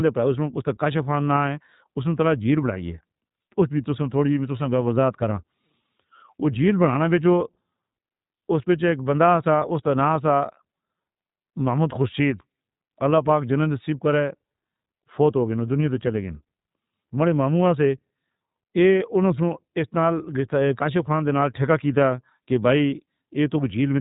اُس میں تھوڑا زیر بنائی ہے، وہ جو اُس پے جو ایک بندہ سا، اُس تنہا سا محمد خورشید۔ فورث ہو گئے نا دنیا میں چلے گئے، بڑے ماموں سے اے انیسو اسّنال کے بھائی، اتکھ جھیل میں